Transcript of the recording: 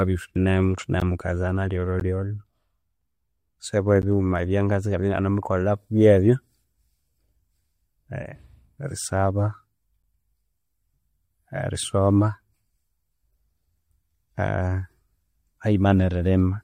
thukabya ithunemu ithune mukazana lhyolholhyolho, so ebyo byebighuma ebyanganza engabya engani enganimukolhako byebyu erisaba, erisoma, haghima nerilhima.